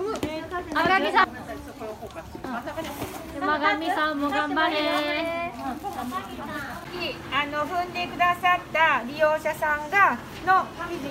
さん。山上さんも頑張れ。あの踏んでくださった利用者さんがの生